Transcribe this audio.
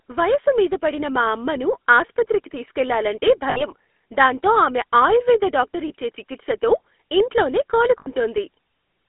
వయసు మీదపడిన మా అమ్మను ఆసుపత్రికి తీసుకెళ్లాలంటే భయం, దాంతో ఆమె ఆయుర్వేద డాక్టర్ ఇచ్చే చికిత్సతో ఇంట్లోనే కోలుకుంటోంది.